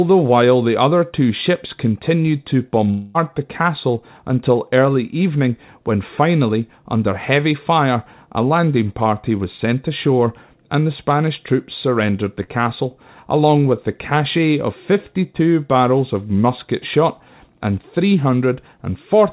the while, the other two ships continued to bombard the castle until early evening, when finally, under heavy fire, a landing party was sent ashore and the Spanish troops surrendered the castle, along with the cache of 52 barrels of musket shot and 343